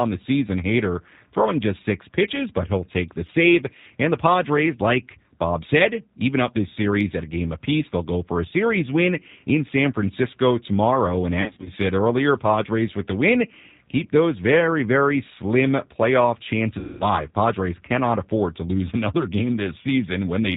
on the season. Hader throwing just six pitches, but he'll take the save. And the Padres, like Bob said, even up this series at a game apiece, they'll go for a series win in San Francisco tomorrow. And as we said earlier, Padres with the win keep those very, very slim playoff chances alive. Padres cannot afford to lose another game this season. When they